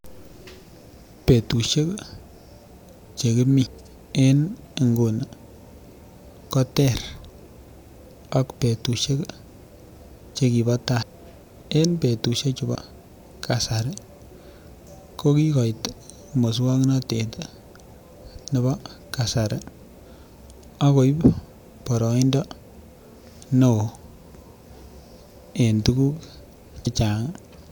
Betusiek Che kimi en nguni ko ter ak betusiek Che kibo tai en betusiek chebo kasari ko kigoit moswoknatet nebo kasari ak koib boroindo neo en tuguk Chang